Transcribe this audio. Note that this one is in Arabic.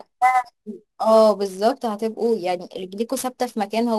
اه بالظبط هتبقوا يعني رجليكوا ثابتة في مكان هو